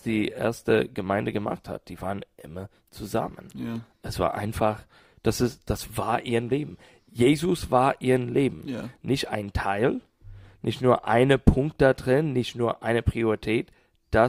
die erste Gemeinde gemacht hat. Die waren immer zusammen. Ja. Es war einfach, das ist, das war ihr Leben. Jesus war ihr Leben. Ja. Nicht ein Teil, nicht nur eine Punkt da drin, nicht nur eine Priorität. Das